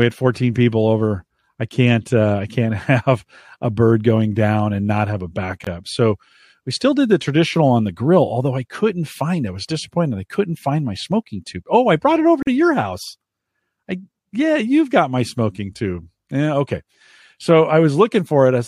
we had 14 people over. I can't uh, I can't have a bird going down and not have a backup. So we still did the traditional on the grill, although I couldn't find. I was disappointed. I couldn't find my smoking tube. Oh, I brought it over to your house yeah, you've got my smoking tube. Yeah, okay. So I was looking for it. I was